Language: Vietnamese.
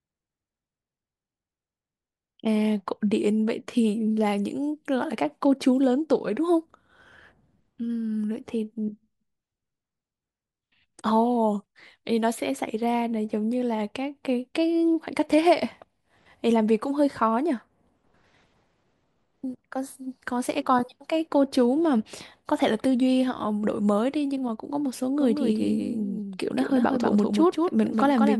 à, cổ điển vậy thì là những gọi là các cô chú lớn tuổi đúng không ừ vậy thì ồ oh, thì nó sẽ xảy ra là giống như là các cái cái khoảng cách thế hệ thì làm việc cũng hơi khó nhỉ có có sẽ có những cái cô chú mà có thể là tư duy họ đổi mới đi nhưng mà cũng có một số người thì kiểu nó hơi bảo thủ một chút mình cũng có làm việc